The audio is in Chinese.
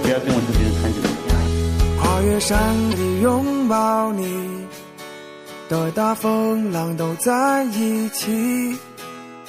不要跟我这些人谈起。跨越山的拥抱你，的大风浪都在一起。